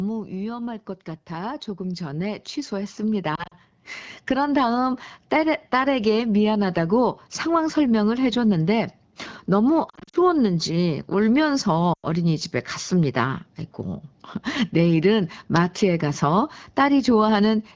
너무 위험할 것 같아 조금 전에 취소했습니다. 그런 다음 딸, 딸에게 미안하다고 상황 설명을 해줬는데 너무 아쉬웠는지 울면서 어린이집에 갔습니다. 아이고. 내일은 마트에 가서 딸이 좋아하는